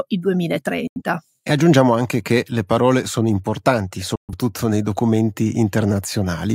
il 2030. E aggiungiamo anche che le parole sono importanti, soprattutto nei documenti internazionali,